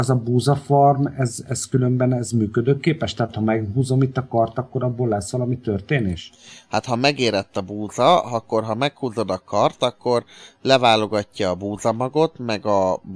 az a búzafarm, ez, ez különben ez működőképes? Tehát ha meghúzom itt a kart, akkor abból lesz valami történés? Hát ha megérett a búza, akkor ha meghúzod a kart, akkor leválogatja a búzamagot, meg a